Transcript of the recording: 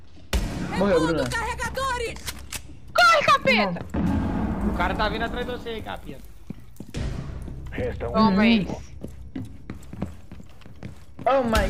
Morreu, Bruna. carregadores! Corre, capeta! Não. O cara tá vindo atrás de você, hum. aí, capeta. Resta um. Toma isso. Oh my